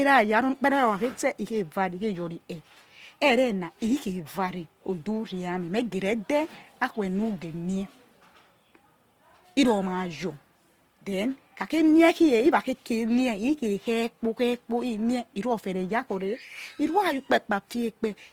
ora kere okhakhe tse he khe vare yori erena he khe vare odi khri meh meh redh akuwe nu gehmieh he ro ma your then he khakeh keh mia he khe khe kpo khe kpo he mia he khe khe kpo khe he mia irofere yakhoreh iru ayu kpekpa fie egbe